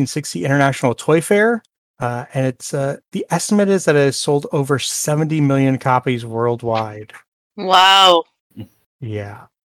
1960 International Toy Fair, and it's the estimate is that it has sold over 70 million copies worldwide. Wow! Yeah,